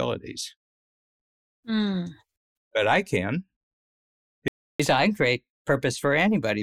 capabilities. Mm. But I can. He said, I can create purpose for anybody's